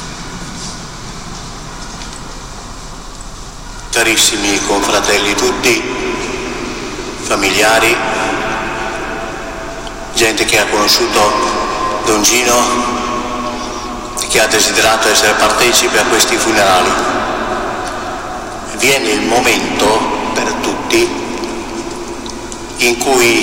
carissimi confratelli tutti, familiari, gente che ha conosciuto Don Gino e che ha desiderato essere partecipe a questi funerali. Viene il momento per tutti in